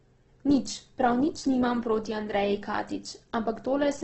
Nič, prav nič nimam proti Andreji Katič, ampak tole se